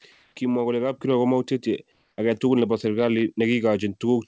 Kimwa kole kapkiruok koma utetuiet agetugul nebo serikali nekikachin tuguk